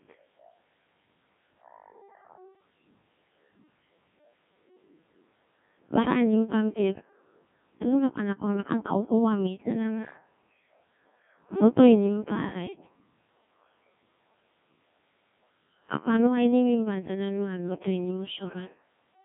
mara nimpampep tunapan apaun apan kaupoamit na nanga. Motoi nimparait apan or ainemipan tananuan motoi nimusoran,